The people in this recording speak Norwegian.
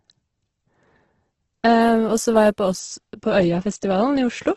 Og så var jeg på oss på Øyafestivalen i Oslo.